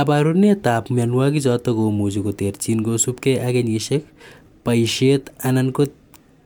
kaparunetap mianwokik chotok komuchi koterchin kosupke ak kenyisiek ,paishet anan koterchin